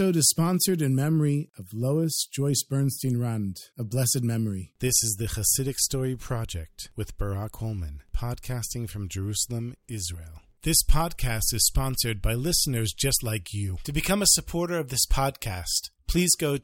is sponsored in memory of Lois Joyce Bernstein Rand, a blessed memory. This is the Hasidic Story Project with Barak Hullman, podcasting from Jerusalem, Israel. This podcast is sponsored by listeners just like you. To become a supporter of this podcast, please go